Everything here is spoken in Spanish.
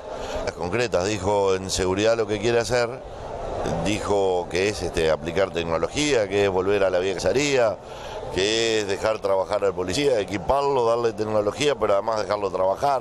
concretas. Dijo en seguridad lo que quiere hacer, dijo que es este, aplicar tecnología, que es volver a la vieja comisaría que es dejar trabajar al policía, equiparlo, darle tecnología, pero además dejarlo trabajar.